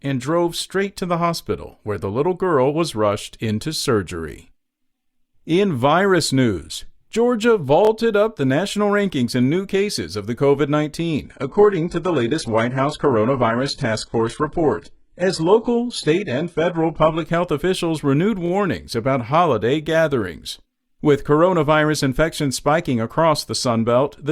and drove straight to the hospital, where the little girl was rushed into surgery. In virus news, Georgia vaulted up the national rankings in new cases of the COVID 19, according to the latest White House Coronavirus Task Force report, as local, state, and federal public health officials renewed warnings about holiday gatherings. With coronavirus infection spiking across the Sun Belt, the